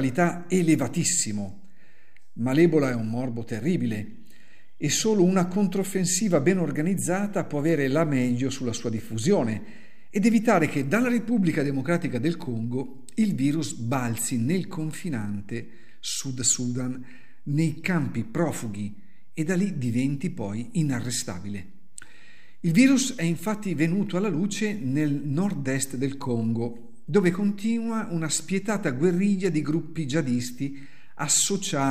mortalità elevatissimo. Ma l'Ebola è un morbo terribile e solo una controffensiva ben organizzata può avere la meglio sulla sua diffusione ed evitare che dalla Repubblica Democratica del Congo il virus balzi nel confinante Sud Sudan, nei campi profughi e da lì diventi poi inarrestabile. Il virus è infatti venuto alla luce nel nord-est del Congo, dove continua una spietata guerriglia di gruppi jihadisti associati